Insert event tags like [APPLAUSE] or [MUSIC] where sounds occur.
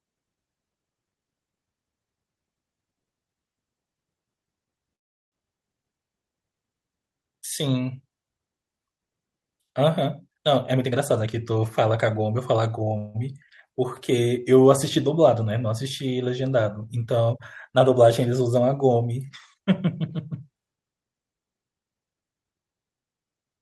Sim. Aham. Não, é muito engraçado, né? Que tu fala Kagome, eu falo Gome, porque eu assisti dublado, né? Não assisti legendado. Então, na dublagem eles usam a Gome. [LAUGHS]